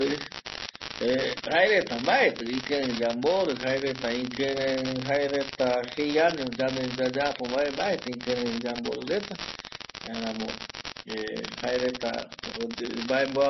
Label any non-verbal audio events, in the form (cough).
(hesitation) Jaereta mbaeti vi ikirei yambori, jae reta ikirei jae reta jeiaño yande yayapo mbae, mbaeti ikirei yambori reta jaeramo (hesitation) jae reta mbaemboavai